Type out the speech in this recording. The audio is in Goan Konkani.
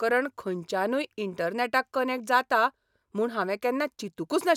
खंयच्यानूय इंटरनॅटाक कनॅक्ट जाता म्हूण हांवें केन्ना चिंतुकूच